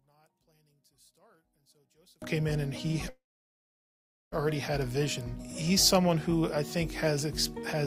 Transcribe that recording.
not planning to start. And so Joseph came in and he already had a vision. He's someone who I think has has